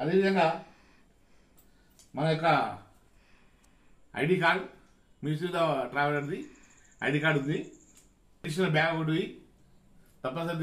అదేవిధంగా మన యొక్క ఐడి కార్డ్ మినిస్ట్రీ ట్రావెల్ అనేది ఐడి కార్డు ఉంది అడిషనల్ బ్యాగ్ ఒకటి తప్పనిసరి